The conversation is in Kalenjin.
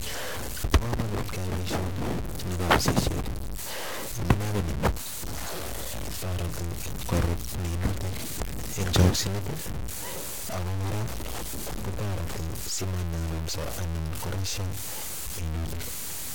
Boo komonut kee nyai boisonitok nebo kabisishet amuu nee konii toroti korut minutik eng chakchinet ak ko kora kotoreti si manyaaluso anan ko reshoo minutik